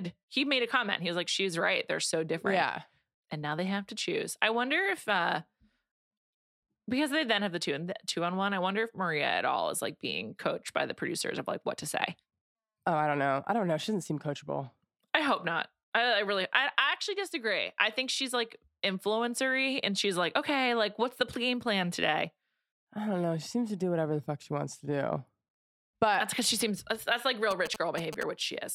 He made a comment. He was like, She's right. They're so different. Yeah and now they have to choose. I wonder if uh because they then have the two and the two on one. I wonder if Maria at all is like being coached by the producers of like what to say. Oh, I don't know. I don't know. She doesn't seem coachable. I hope not. I, I really, I, I actually disagree. I think she's like influencery, and she's like, okay, like what's the game plan today? I don't know. She seems to do whatever the fuck she wants to do. But that's because she seems that's, that's like real rich girl behavior, which she is.